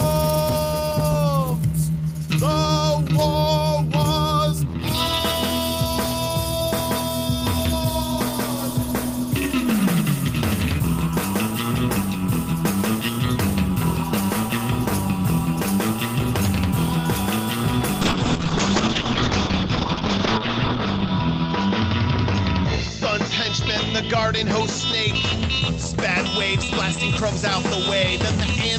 garden hose snake. Spat waves blasting crumbs out the way. Then the